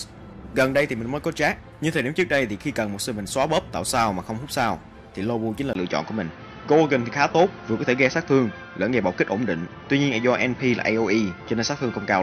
Gần đây thì mình mới có chat. Như thời điểm trước đây thì khi cần một mình xóa bóp tạo sao mà không hút sao Thì Lobo chính là lựa chọn của mình Gorgon thì khá tốt, vừa có thể gây sát thương, lẫn gây bảo kích ổn định Tuy nhiên do NP là AoE cho nên sát thương không cao